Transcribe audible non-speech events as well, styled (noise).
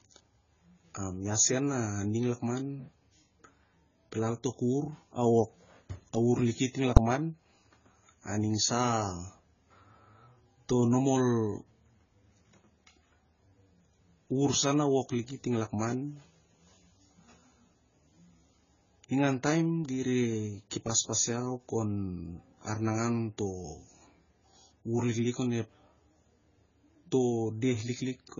Am ia san a ning lakman belal tok ur a wok a uhur liki ting lakman a ning sa a to nomol ur sa na wok liki ting lakman ningan taem di re kipas (unintelligible) iau kon arnangan on to uhr liklik nun ep to deh liklik